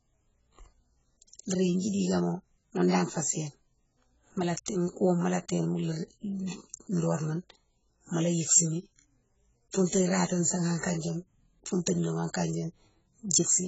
lérindji dikema ghounne dane fé séne, mola té, koume mola téne mi loroune dode mounne mola yiksimi fountou rati sighane kane dioune, fountou nougha kane dioune djiksi